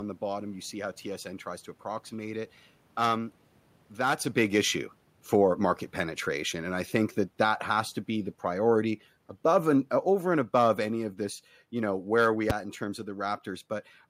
on the bottom. You see how TSN tries to approximate it. Um, that's a big issue for market penetration, and I think that that has to be the priority above and uh, over and above any of this. You know, where are we at in terms of the Raptors? But